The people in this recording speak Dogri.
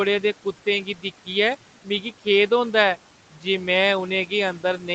ओड़े दे कुत्तें गी दिक्खियै मिगी खेद होंदा ऐ जे में उʼनें गी अंदर